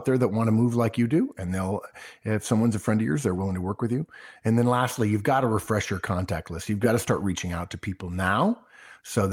there that want to move like you do, and they'll, if someone's a friend of yours, they're willing to work with you. And then lastly, you've got to refresh your contact list. You've got to start reaching out to people now so